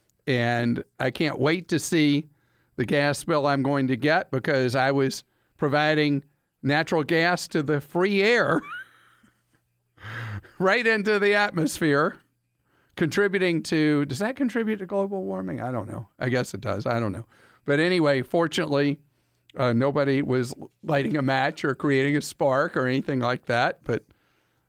and I can't wait to see the gas bill I'm going to get because I was providing natural gas to the free air right into the atmosphere, contributing to. Does that contribute to global warming? I don't know. I guess it does. I don't know. But anyway, fortunately, uh, nobody was lighting a match or creating a spark or anything like that, but